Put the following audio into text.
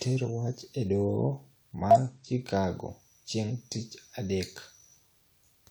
otero wach e doho man Chicago chieng ' Tich Adek.